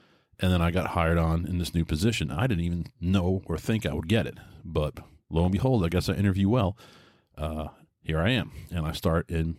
and then I got hired on in this new position. I didn't even know or think I would get it, but lo and behold, I guess I interview well. Uh, here I am, and I start in